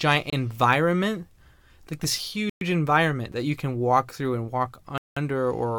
giant environment, like this huge environment that you can walk through and walk under or